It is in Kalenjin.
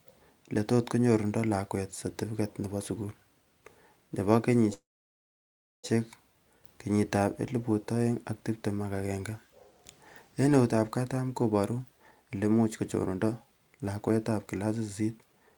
eletotkonnyorundo lakwet certificate nebo sukul nebo kenyisiek kenyit ab eliput oeng ak tiptem ak egenge en eutab katam koburu elemuch kochorundo lakwetab clasit sisit